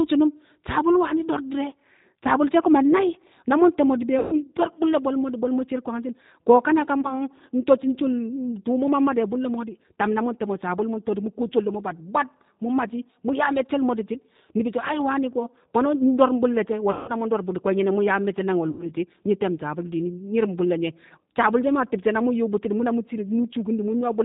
shi̱nu̱m sabul wani̱ do̱r di̱re̱, sabul she̱ kuma nai̱. Na mu̱ nte̱mo̱ di̱ be̱e̱ do̱r bu̱lle̱ bo̱l mo̱ di̱ bo̱l o̱ cer kwangshi̱n ko̱ kanaka yang nto̱ shi̱ ntu̱u̱ sholi mu̱ mamma de̱ a bu̱lle̱ mo̱ di̱, tam na mu̱ nte̱mo̱ sabul mu̱ nto̱ di̱, mu̱ kuwo sholle mo̱ bwad bwad. Mu̱ mma shi̱ mu̱ yaa me̱cce̱l mo̱ di̱shi̱n, ni̱bi̱ so̱ ai wane ko̱, fo̱no̱ ndo̱r bu̱lle̱ she̱ na mu̱ ndo̱r bu̱ di̱ kwe̱nyi̱nẹ mu̱ yaam me̱cce̱ nang we̱l she̱? Nyi̱ te̱m sabul di̱ nyi̱ nyi̱ri̱ng bu̱lle̱ nye̱. Sabul maa ti̱bshe̱ na mu̱ nyu̱u̱ bu̱ti̱ mu̱ cere mu̱ shuukin di̱ mu̱ nyu̱wo̱